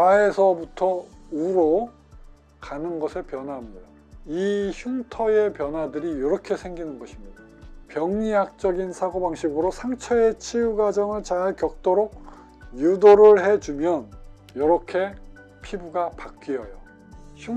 좌에서부터 우로 가는 것을 변화합니다. 이 흉터의 변화들이 이렇게 생기는 것입니다. 병리학적인 사고방식으로 상처의 치유 과정을 잘 겪도록 유도를 해주면 이렇게 피부가 바뀌어요.